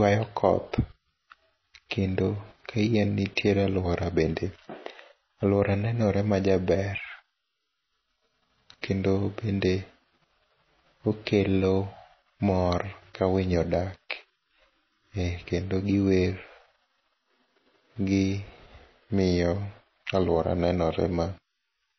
yuayo koth kendo ka yien ntiere aluora bende aluora nenore majaber kendo bende okelo mor kawinyo odak kendo giwer gimiyo aluora nenore majaber.